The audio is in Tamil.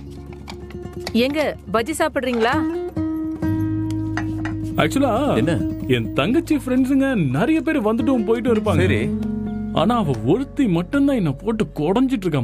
பஜ்ஜி ஆக்சுவலா என்ன என் தங்கச்சி ஃப்ரெண்ட்ஸுங்க நிறைய பேர் வந்துட்டும் போயிட்டும் இருப்பாங்க ஆனா அவ ஒருத்தி மட்டும்தான் என்ன போட்டு குடஞ்சிட்டு இருக்கா